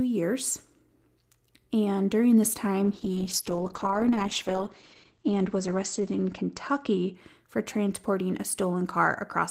years. And during this time, he stole a car in Nashville and was arrested in Kentucky for transporting a stolen car across